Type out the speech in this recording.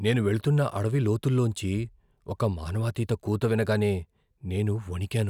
నేను వెళ్తున్న అడవి లోతుల్లోంచి ఒక మానవాతీత కూత వినగానే నేను వణికాను.